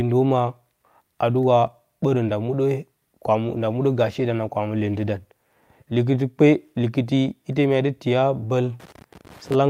ndoma adɨ wa ɓərə gə nda mudə, nda mudə gaashe dan, a kwami-iyentɨ dan. Lɨkɨlɨ kpe likɨti ite mya dɨ tiya bol sɨlangsətɨ